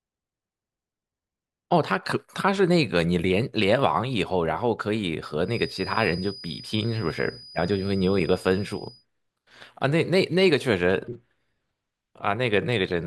哦，它可它是那个你联联网以后，然后可以和那个其他人就比拼，是不是？然后就因为你有一个分数啊。那那那个确实啊，那个那个真的